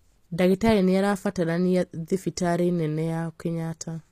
ndagĩtarĩ nĩ arabatarania thibitarĩ-inĩ nene ya kenyatta